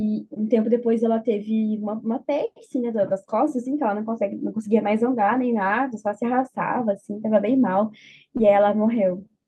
um tempo depois, ela teve uma, uma peste, né, da- das costas, assim, que ela não consegue, não conseguia mais andar nem nada, só se arrastava, assim, tava bem mal. E aí ela morreu.